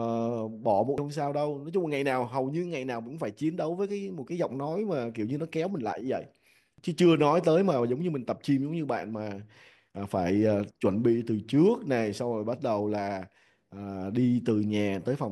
bỏ một không sao đâu nói chung là ngày nào hầu như ngày nào cũng phải chiến đấu với cái một cái giọng nói mà kiểu như nó kéo mình lại như vậy chứ chưa nói tới mà giống như mình tập gym giống như bạn mà à, phải à, chuẩn bị từ trước này xong rồi bắt đầu là à, đi từ nhà tới phòng